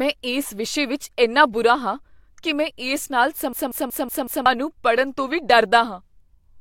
ਮੈਂ ਇਸ ਵਿਸ਼ੇ ਵਿੱਚ ਇੰਨਾ ਬੁਰਾ ਹਾਂ ਕੀ ਮੈਂ ਇਸ ਨਾਲ ਨੂੰ ਪੜਨ ਤੋਂ ਵੀ ਡਰਦਾ ਹਾਂ।